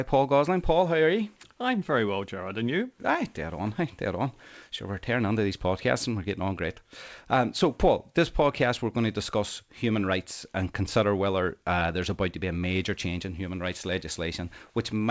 Paul Gosling. Paul, how are you? I'm very well, Jared, and you? Aye, dead on. Aye, dead on. So we're tearing under these podcasts and we're getting on great. Um, so, Paul, this podcast we're going to discuss human rights and consider whether uh, there's about to be a major change in human rights legislation, which might